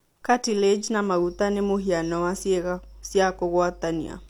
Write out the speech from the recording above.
Cartilage na maguta nĩ mũhiano wa ciĩga cia kũgwatania.